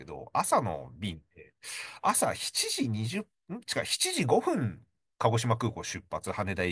ど、朝の便って、朝7時20、ん違う、7時5分、鹿児島空港出発、羽田